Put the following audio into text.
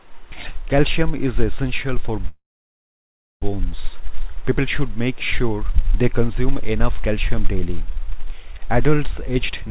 Calcium is essential for bones. People should make sure they consume enough calcium daily. Adults aged